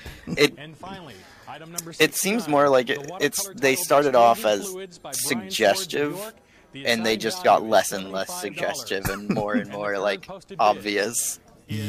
It, it seems uh, more like it, it's they started off as suggestive, and they just got less and less suggestive and more and more like obvious.